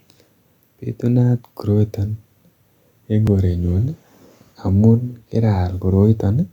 Bitunat koroiton en koretnyun ih amun kiraal koroiton ih